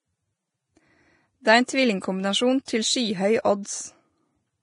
Det er en tvillingkombinasjon til skyhøy odds.